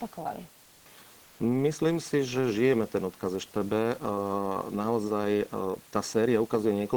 opakovali. Myslím si, že žijeme ten odkaz Eštebe. Naozaj tá séria ukazuje